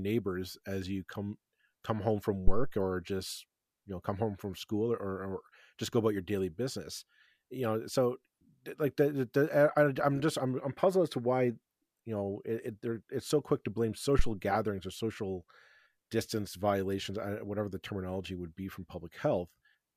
neighbors as you come come home from work, or just you know, come home from school, or, or just go about your daily business. You know, so like the, the, I, am just I'm, I'm puzzled as to why you know it, it it's so quick to blame social gatherings or social distance violations, uh, whatever the terminology would be from public health.